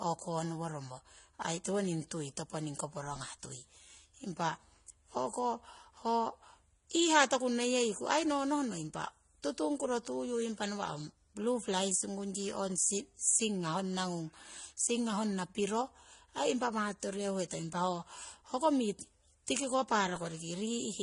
o'konoworomo aii tiwoning tui toponing tui koporongah tui. Impa o'ko ho iihaa toku neyeiku aii no nohno impa tutungkuro tuyu impa nawa' ong blu flies ngung yii ong singa honna ngung, singa honna piro aii impa maa totoreu hetong. Ho miiti tiki ko parokoriko rii'